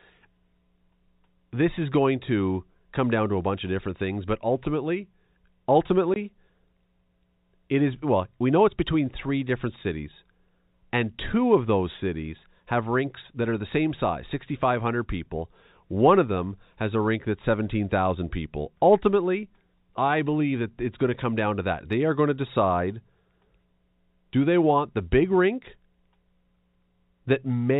This is going to come down to a bunch of different things, but ultimately, ultimately, it is well. We know it's between three different cities, and two of those cities have rinks that are the same size, 6,500 people, one of them has a rink that's 17,000 people. Ultimately, I believe that it's going to come down to that. They are going to decide do they want the big rink that